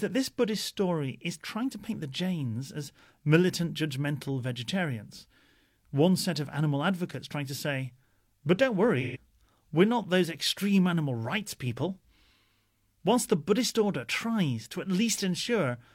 that this Buddhist story is trying to paint the Jains as militant, judgmental vegetarians. One set of animal advocates trying to say, but don't worry, we're not those extreme animal rights people. Whilst the Buddhist order tries to at least ensure